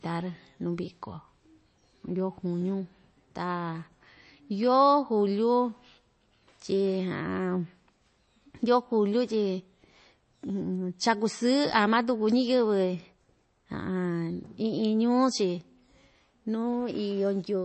invitar nuu viko yoo juñu ta yoo juliu tyi yoo juliu tyi cha kusɨɨ ama tuku ñiyɨvɨ iin iin ñuu‑chi nuu iyo ndyoo